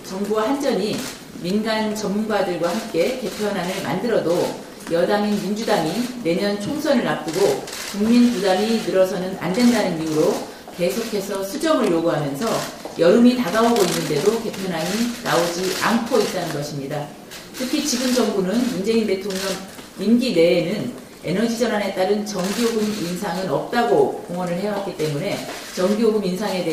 정부와 한전이 민간 전문가들과 함께 개편안을 만들어도 여당인 민주당이 내년 총선을 앞두고 국민 부담이 늘어서는 안 된다는 이유로 계속해서 수정을 요구하면서 여름이 다가오고 있는데도 개편안이 나오지 않고 있다는 것입니다. 특히 지금 정부는 문재인 대통령 임기 내에는 에너지 전환에 따른 전기요금 인상은 없다고 공언을 해왔기 때문에 전기요금 인상에